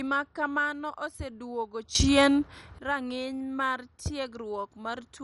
Gima kamano oseduogo chien ranginy mar tiegruok mar